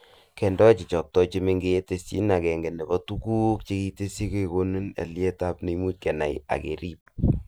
Kendoee cheikotoi chemengech, tesyinet agenge nebo tuguk chekitesyi kokonori aliet nemuch kenai ak kerib